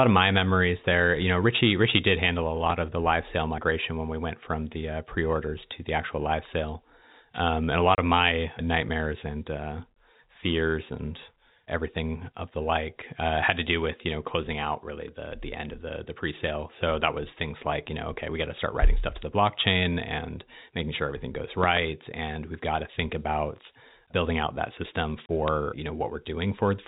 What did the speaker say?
of my memories there. You know, Richie Richie did handle a lot of the live sale migration when we went from the uh, pre-orders to the actual live sale, um, and a lot of my nightmares and uh, fears and everything of the like uh, had to do with you know closing out really the the end of the the pre-sale so that was things like you know okay we got to start writing stuff to the blockchain and making sure everything goes right and we've got to think about building out that system for you know what we're doing for for